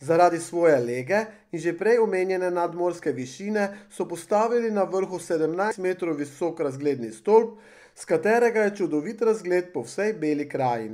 Zaradi svoje lege in že prej omenjene nadmorske višine so postavili na vrhu sedemnajst metrov visok razgledni stolp, s katerega je čudovit razgled po vsej Beli krajini.